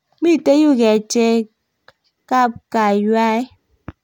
mito yue kerchekabkaywae